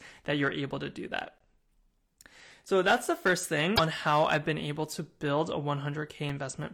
that you're able to do that. So that's the first thing on how I've been able to build a 100k investment